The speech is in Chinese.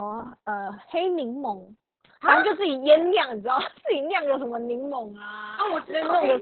么呃黑柠檬，好像就自己腌酿，你知道，自己酿个什么柠檬啊？啊，我知道。弄个